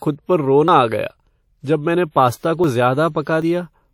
खुद पर रोना आ गया जब मैंने पास्ता को ज़्यादा पका दिया